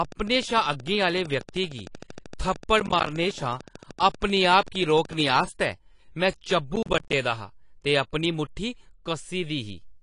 अपने शा अग्गें आह्‌ले व्यक्ति गी थप्पड़ मारने शा अपने आप गी रोकने आस्तै में चब्बूं बट्टा दा हा ते अपनी मुट्ठी कस्सा दा हा।